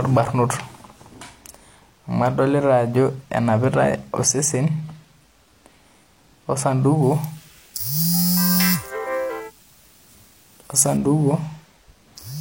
torbanot amu adolita ajo enapita osesen osanduku